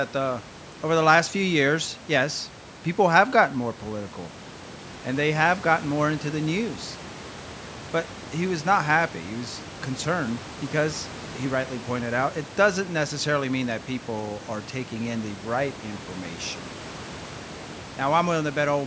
that uh, over the last few years, yes, people have gotten more political and they have gotten more into the news. But he was not happy. He was concerned because he rightly pointed out it doesn't necessarily mean that people are taking in the right information. Now, I'm willing to bet old